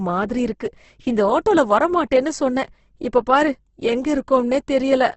மாதிரி இருக்கு, இந்த ஆட்டோல வர மாட்டேன்னு சொன்னேன், இப்ப பாரு எங்க இருக்கோம்னே தெரியல.